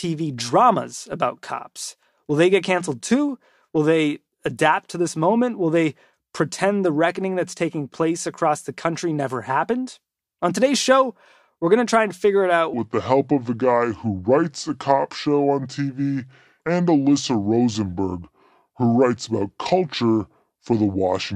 TV dramas about cops. Will they get canceled too? Will they adapt to this moment? Will they pretend the reckoning that's taking place across the country never happened? On today's show, we're going to try and figure it out with the help of a guy who writes a cop show on TV and Alyssa Rosenberg, who writes about culture for the Washington